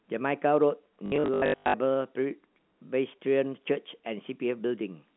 Jamaica Road New Life Bible Presbyterian Church and C P F Building